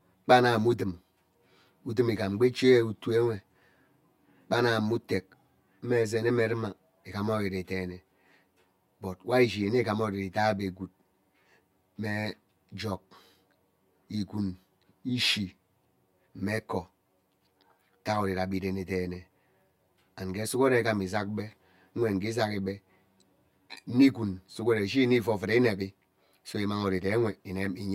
kpana mme udum udum igham ode echi utumwe kpana mme uteck mune ezene mruna igham oriri deene but we wri ishin mme igham oriri idei ebe gwood mme jog, igwin ishi mme ekor atak oriri ebe irene deene and ngene sughurem igham izaghe nule ngee izaghiebe nee igwin sughhen ishim mme eve ovug inevi so immang oriri nwe